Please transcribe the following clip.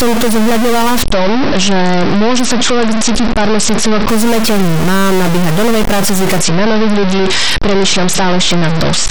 som to zohľadňovala v tom, že môže sa človek cítiť pár mesiacov ako zmetený. Mám nabíhať do novej práce, zvykať si na nových ľudí, premýšľam stále ešte nad tou